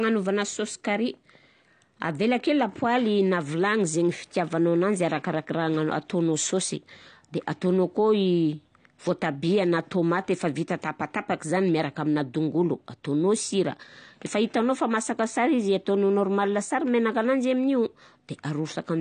Fagnanaovagna saosy carrie: avela ake lapoaly na vilagny zaigny fitiavanao ananjy arakaraky raha agna- ataonao saosy, de ataonao akao i voatabia na tômaty efa vita tapatapak'izany miaraka amina tongolo, ataognao ao sira, fa hitanao fa masaka sara izy ataonao normale sara menakananjy amnio, de arosaka